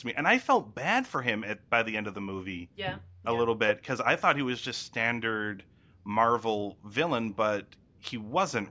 to me, and I felt bad for him at by the end of the movie. Yeah, a yeah. little bit because I thought he was just standard Marvel villain, but he wasn't